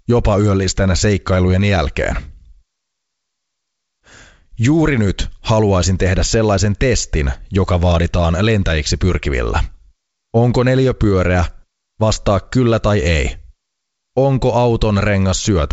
jopa yöllisten seikkailujen jälkeen. Juuri nyt haluaisin tehdä sellaisen testin, joka vaaditaan lentäjiksi pyrkivillä. Onko neliöpyöreä? Vastaa kyllä tai ei. Onko auton rengas syötävää?